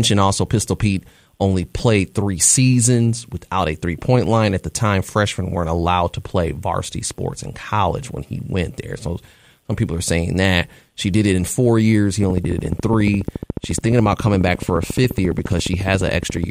mention also Pistol Pete only played three seasons without a three point line at the time. Freshmen weren't allowed to play varsity sports in college when he went there, so some people are saying that she did it in four years. He only did it in three. She's thinking about coming back for a fifth year because she has an extra year